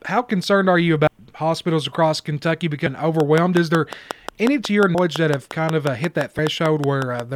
how concerned are you about hospitals across Kentucky becoming overwhelmed? Is there any to your knowledge that have kind of uh, hit that threshold where uh,